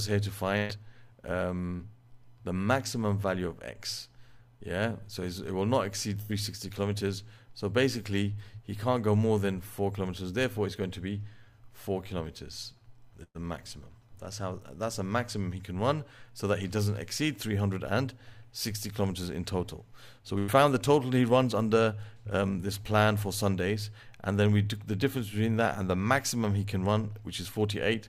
here to find um, the maximum value of x. Yeah, so it will not exceed 360 kilometers. So basically, he can't go more than 4 kilometers. Therefore, it's going to be four kilometers is a maximum. That's how that's a maximum he can run so that he doesn't exceed 360 kilometers in total. So we found the total he runs under um, this plan for Sundays, and then we took the difference between that and the maximum he can run, which is 48.